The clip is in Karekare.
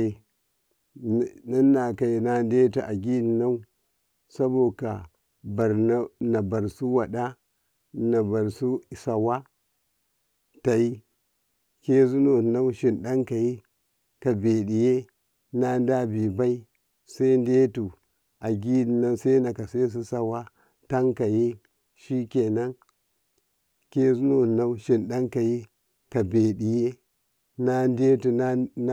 nadetu a ginau saboka barno na basu waɗa na barsu sawa te kezinau hiɗakaye kabubye nadababe sai betu ajino senaka se sawa takaye shikenan kezino na hiɗakaye kabebye nadetu na